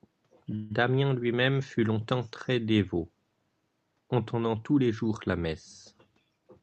Damiens lui-même fut longtemps très-dévot, entendant tous les jours la messe.